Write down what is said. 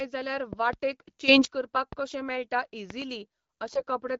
जाल्यार वाटेक चेन्ज करपाक कशें मेळटा इजिली अशे कपडे